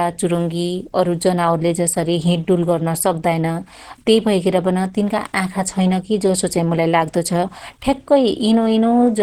चुरुगी अरु जनावरले जसरी हिडडुल गर्न सक्दाइन ,त्यई भैखेर पन तीनका आँखा छैनकी जसो चाहि मुलाई लाग्दो छ । ठ्क्कै यिनुयिनु